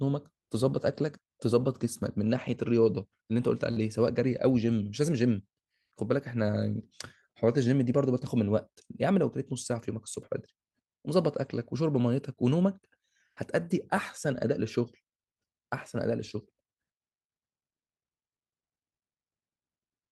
نومك تظبط اكلك تظبط جسمك من ناحيه الرياضه اللي انت قلت عليه سواء جري او جيم مش لازم جيم خد بالك احنا حوارات الجيم دي برضو بتاخد من وقت يا عم لو جريت نص ساعه في يومك الصبح بدري ومظبط اكلك وشرب ميتك ونومك هتأدي احسن اداء للشغل احسن اداء للشغل